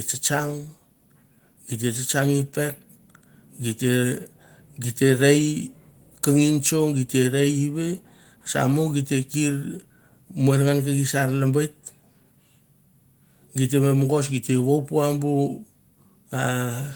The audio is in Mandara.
tsa tsang, gi te tsa tsang i pek, gi te gi te rei kigi notso, gi te rei ive sa mo gite kir moer ngan ke gi sa lembeit, gi te me mogos gi te vapua bu a